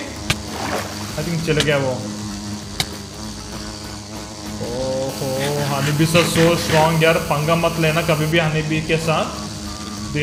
I think चल गया वो ओहो सो यार पंगा मत लेना कभी भी हानी भी के साथ दे